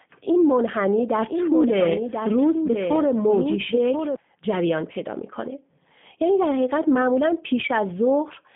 این منحنی در طول روز به طور موجی شکل جریان پیدا میکنه یعنی در حقیقت معمولا پیش از ظهر